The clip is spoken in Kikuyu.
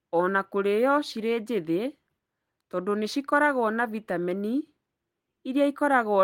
ona kũrĩyo cirĩ njĩthĩ tondũ nĩcikoragwo na vitameni iria ikoragwo